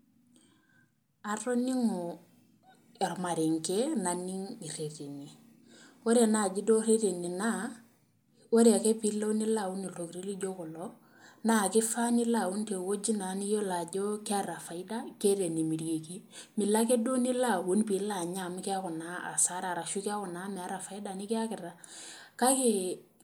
Atoningo ormarenge naning ireteni ,ore naaji duo reteni naa ore ake naaji pee ilo aun oltungani ltokiting laijo kulo naa kifaa nilo aun teweji niyiolou ajo keeta faida ,keeta enemirieki ,Milo ake duo pee ilo aun pee ilo anya amu keeku asara amu keeku meeta naa faida nikiyakita .kake